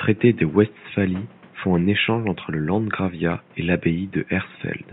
traités de Westphalie font un échange entre le landgraviat et l'abbaye de Hersfeld.